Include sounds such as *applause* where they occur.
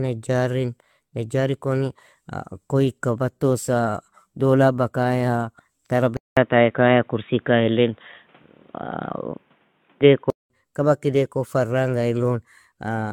nejarin, najari kon koika batosa dolaba kaya, tarabezata kaya, kursig kayilin, *hesitation* kabaka edai kon farranga ilon,